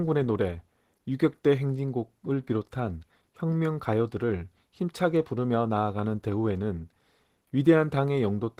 노래, 유격대 행진곡을 비롯한 혁명 가요들을 힘차게 부르며 나아가는 대우에는 위대한 당의 영도